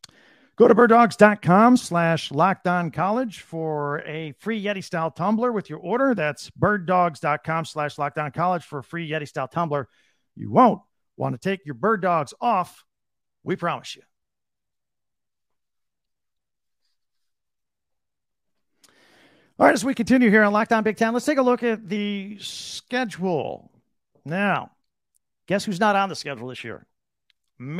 Go to birddogs.com slash lockdown college for a free Yeti style tumbler with your order. That's birddogs.com slash lockdown college for a free Yeti style tumbler. You won't Want to take your bird dogs off? We promise you. All right, as we continue here on Locked On Big Ten, let's take a look at the schedule. Now, guess who's not on the schedule this year?